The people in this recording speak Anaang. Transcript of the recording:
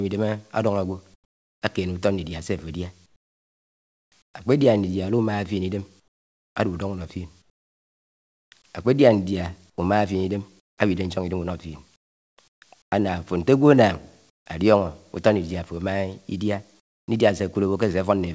idém ádọn aǵwọ. ákéné úto ńlidia se afo adia, Akpedia ńlidiá ánúṃáhá fién idém, álú údóhó úno̱ fieṉ, akpedia Nlidia uṃaḥa fieṉ idem̱ áwide ṉchon idém unọ. Ufien ana afo nte agwo annang aliọno̱. uto ndidia afo amaha Idia. Lidia asekud. awo ke as áfon nné